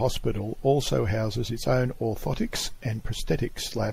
hospital also houses its own orthotics and prosthetics lab